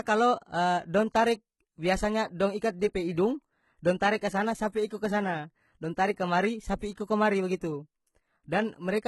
kalao dong tarik biasanya dong ikat de pe idung dong tarik kasana sapi iko kasana dong tarik kamari sapi iko kamari bagitu dan mereka